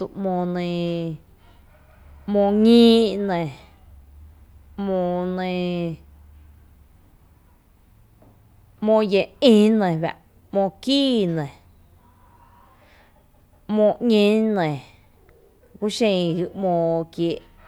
´mo ñíí’ nɇ, ´mo nɇɇ ´mo lle ï ne jua’ ´mo kíí ne, ´mo ‘ñen ne, kú xen jy ´mo kiee’